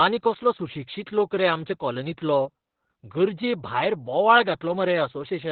आनीक कसलो सुशिक्षीत लोक रे आमचे कॉलनींतलो. गरजेभायर बोवाळ घातलो मरे असोसियेशनाचे